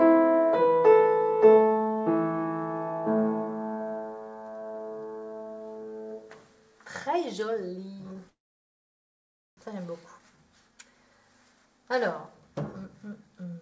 Alors.